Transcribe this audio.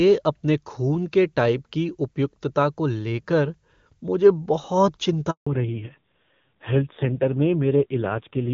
अपने खून के टाइप की उपयुक्तता को ले कर मुझे बहुत चिंता हो रही है। हैल्थ सेंटर में मेरे इलाज के